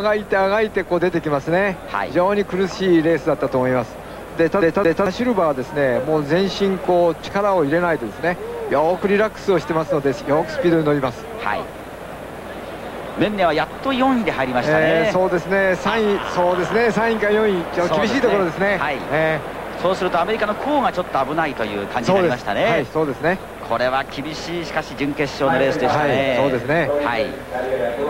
がいてあがいてこう出てきますね、はい、非常に苦しいレースだったと思いますでたダシルバはですねもう全身こう力を入れないとですねよくリラックスをしてますのでよくスピードに乗りますはいメンネはやっと4位で入りましたね、えー、そうですね3位そうですね3位か4位ちょっと厳しいところですね、ね、はい、えー、そうするとアメリカのコーがちょっと危ないという感じになりましたねはいそうですねこれは厳しいしかし準決勝のレースでしたね、はい、そうですねはい